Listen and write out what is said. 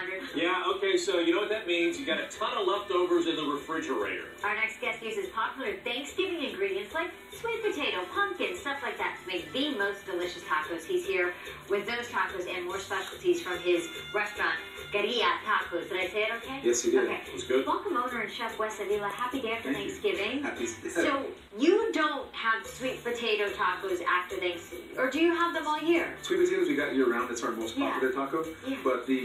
hundred. Yeah, okay, so you know what that means? You got a ton of leftovers in the refrigerator. Our next guest uses popular Thanksgiving ingredients like sweet potato, pumpkin, stuff like that to make the most delicious tacos. He's here with those tacos and more specialties from his restaurant. Pesqueria Tacos. Did I say it okay? Yes, you did. Okay. It was good. Welcome owner and chef Wes Avila. Happy day after Thank Thanksgiving. You. Happy So you don't have sweet potato tacos after Thanksgiving, or do you have them all year? Sweet potatoes we got year round. It's our most popular taco. Yeah. But the